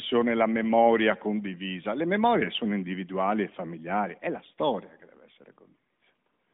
la memoria condivisa. Le memorie sono individuali e familiari, è la storia che deve essere condivisa.